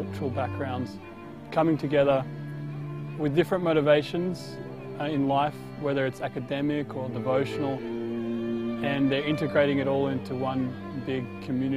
cultural backgrounds coming together with different motivations uh, in life, whether it's academic or devotional, and they're integrating it all into one big community